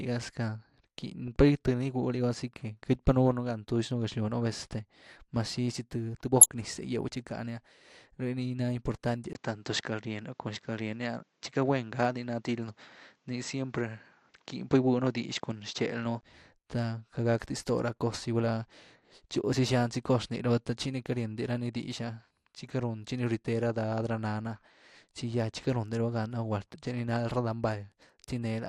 liga esque rquiny pa th ni gigwy liga ahora si que quiety pa’ nú gyenu gan tuzy nú gaxlyw re, nú vez mas xi zy th boc niz gyew tchicáni ah rh ni na importantias tanto xcalrien nú cun xcalryen nii ah tchi guen ga ni ná tild du, nii siempre rckin pa gwynu dix cun txel nú, the quity gack dy ztoo ra cos gy gulá tchu zain zy cos rnii raba te tchi ni quëity riendy ra nii dix ‘ah, tchi quiety rundi, tchi ii rywtee ra dad, ra nan, tchi ya de tchi quiety rundy raba gán a, thci ni nal’ga ra dad mbaly tilnee